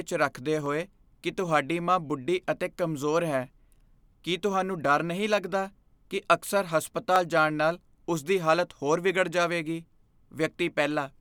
ਵਿੱਚ ਰੱਖਦੇ ਹੋਏ ਕੀ ਤੁਹਾਡੀ ਮਾਂ ਬੁੱਢੀ ਅਤੇ ਕਮਜ਼ੋਰ ਹੈ, ਕੀ ਤੁਹਾਨੂੰ ਡਰ ਨਹੀਂ ਲੱਗਦਾ ਕੀ ਅਕਸਰ ਹਸਪਤਾਲ ਜਾਣ ਨਾਲ ਉਸ ਦੀ ਹਾਲਤ ਹੋਰ ਵਿਗੜ ਜਾਵੇਗੀ? ਵਿਅਕਤੀ ਪਹਿਲਾ